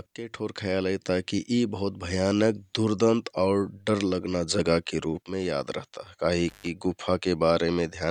अक्के ठोर खयाल ऐता की यी बहुत भयानक, दुर्दन्त आउ डर लहना जगाके रुपमे याद रहता । काहिक की गुफाके बारेमे ध्यान